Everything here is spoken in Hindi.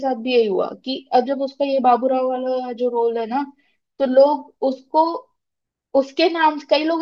साथ भी यही हुआ कि अब जब उसका ये बाबूराव वाला जो रोल है ना तो लोग उसको उसके नाम कई लोग